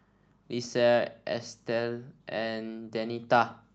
Lisle Estelle and Denita